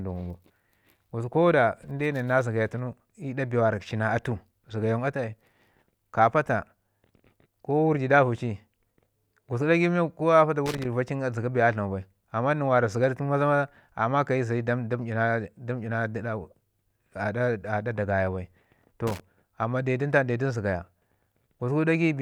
den gu. Gusku ko da nən na zəgaya tunu i ɗa bee ci na atu zəgayau nin atu ai. ka pata ko wurji davi ci gusku ɗagai men ko a pata wurji vaacin zəga bee a dlamau bai amman nən zəgadu tunu maza- maza a makayi zayi dam dina ɗina gu aɗa da gaya bai. Toh amma de du nin tam de du nin zəga ya, gusku ɗagai bee